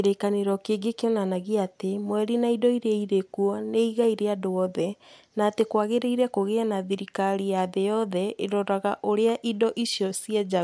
kĩrĩkanĩro kĩngĩ kĩonanagia atĩ "Mweri na indo iria irĩ kuo nĩ igai rĩa andũ othe" na atĩ nĩ kwagĩrĩire kũgĩe na thirikari ya thĩ yothe ĩroraga ũrĩa indo icio ciejagwo.